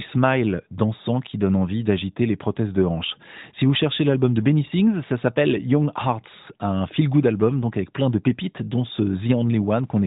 Smile dansant qui donne envie d'agiter les prothèses de hanche. Si vous cherchez l'album de Benny Sings, ça s'appelle Young Hearts, un feel-good album donc avec plein de pépites dont ce The Only One qu'on